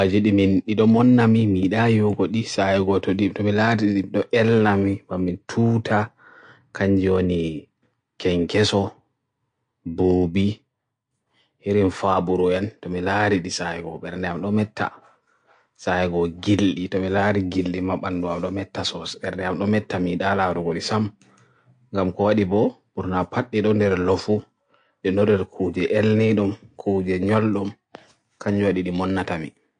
dum ɗuum ndiyam e keeke, e ɗum waɗi rewɓe fitta.